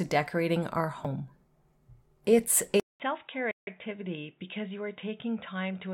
decorating our home. It's a self care activity because you are taking time to